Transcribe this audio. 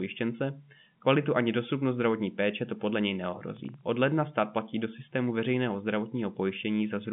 pojištěnce. Kvalitu ani dostupnost zdravotní péče to podle něj neohrozí. Od ledna stát platí do systému veřejného zdravotního pojištění za